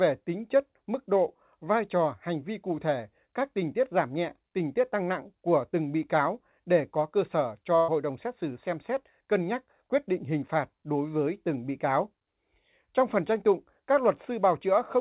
về tính chất, mức độ, vai trò, hành vi cụ thể, các tình tiết giảm nhẹ, tình tiết tăng nặng của từng bị cáo – để có cơ sở cho hội đồng xét xử xem xét, cân nhắc quyết định hình phạt đối với từng bị cáo. Trong phần tranh tụng, các luật sư bào chữa không